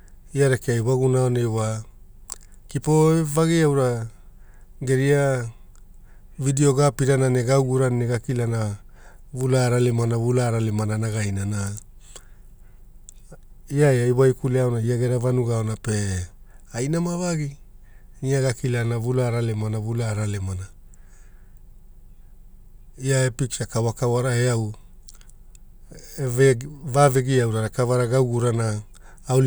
Ia rekea ewagumuna anai wa kipo evevagi auro geria vidio gaapirana gaurana gakilana vulaa ralemana. Vula a ralemana nagaina na ia ewaikule aonai ia gera vanuga aona pe ai namavagi, ia gakilana vula ralemana, vulaa ralemana, ia e piksa kawa kawara eau evavegia rakavara gauarana aoni